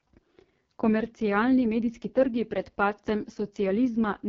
Komercialni medijski trgi pred padcem socializma